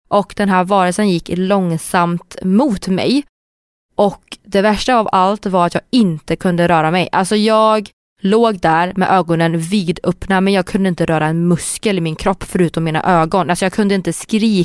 Och den här varelsen gick långsamt mot mig och det värsta av allt var att jag inte kunde röra mig. Alltså jag låg där med ögonen vidöppna men jag kunde inte röra en muskel i min kropp förutom mina ögon. Alltså jag kunde inte skrika,